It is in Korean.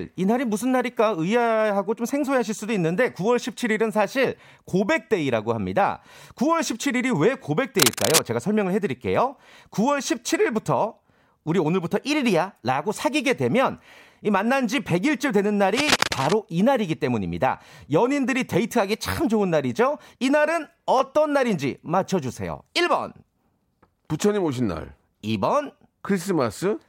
이날이 무슨 날일까 의아하고 좀 생소하실 수도 있는데 9월 17일은 사실 고백데이라고 합니다. 9월 17일이 왜 고백데이일까요? 제가 설명을 해드릴게요. 9월 17일부터 우리 오늘부터 1일이야 라고 사귀게 되면 이 만난 지1 0 0일째 되는 날이 바로 이날이기 때문입니다. 연인들이 데이트하기 참 좋은 날이죠? 이날은 어떤 날인지 맞춰주세요. 1번. 부처님 오신 날. 2번. 크리스마스.